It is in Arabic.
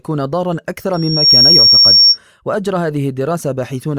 يكون ضارا أكثر مما كان يعتقد وأجرى هذه الدراسة باحثون